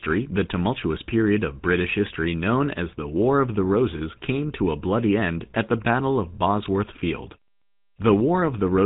history, the tumultuous period of British history known as the War of the Roses came to a bloody end at the Battle of Bosworth Field. The War of the